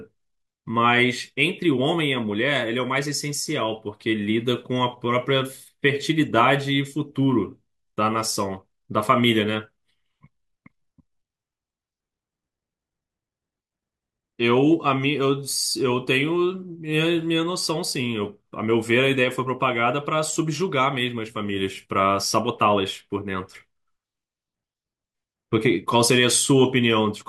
Mas entre o homem e a mulher, ele é o mais essencial, porque lida com a própria fertilidade e futuro da nação, da família, né? Eu, a mi, eu, eu tenho minha, minha noção, sim. Eu, a meu ver, a ideia foi propagada para subjugar mesmo as famílias, para sabotá-las por dentro. Porque, qual seria a sua opinião de